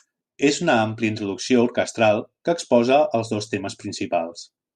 És una àmplia introducció orquestral que exposa els dos temes principals.